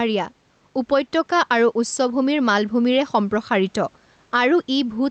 পাহাৰীয়া, উপত্যকা আৰু উচ্চভূমিৰ মালভূমিৰে সম্প্ৰসাৰিত, আৰু ই